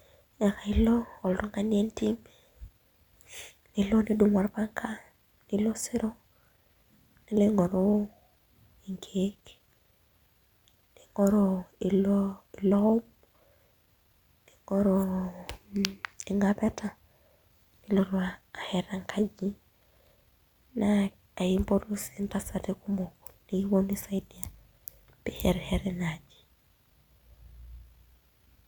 Ailo oltung'ani entim, nidumu orpanga nilo osero nilo aing'oru inkiek, nig'oru nig'oru iloom, ning'oru ing'apeta nilotu ashet enkaji. Naa aimpotu sii intasati kumok nekipwonu aisaidia pee ishetisheti inaaji